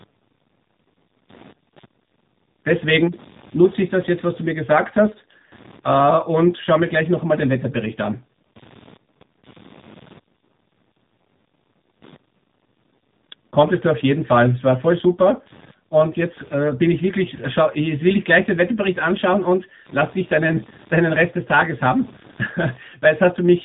Deswegen nutze ich das jetzt, was du mir gesagt hast, äh, und schaue mir gleich noch einmal den Wetterbericht an. Konntest du auf jeden Fall. Es war voll super. Und jetzt äh, bin ich wirklich, schau, jetzt will ich gleich den Wetterbericht anschauen und lass dich deinen, deinen Rest des Tages haben. Weil jetzt hast du mich